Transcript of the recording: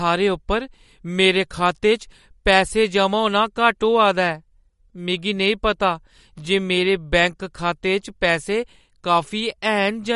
थाह्‌रें उप्पर मेरे खाते च पैसे जमा होना घट्ट होआ दा ऐ ।मिगी नेईं पता जे मेरे बैंक खाते च पैसे काफी हैन